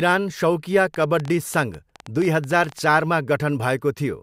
Iran शौकिया कबड्डी सङ्घ दुई हजार चारमा गठन भएको थियो।